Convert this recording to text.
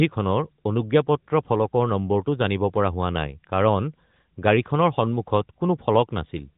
এছ.ইউ.ভি.-খনৰ অনুজ্ঞাপত্ৰ ফলকৰ নম্বৰটো জানিব পৰা হোৱা নাই কাৰণ গাড়ীখনৰ সন্মুখত কোনো ফলক নাছিল।